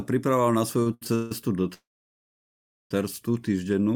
pripravoval na svoju cestu do Terstu týždennú